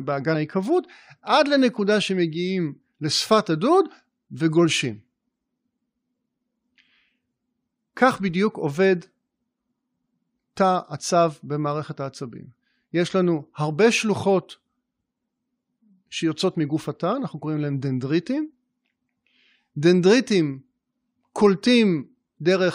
באגן ההיקוות עד לנקודה שמגיעים לשפת הדוד וגולשים. כך בדיוק עובד תא הצב במערכת העצבים. יש לנו הרבה שלוחות שיוצאות מגוף התא, אנחנו קוראים להם דנדריטים. דנדריטים קולטים דרך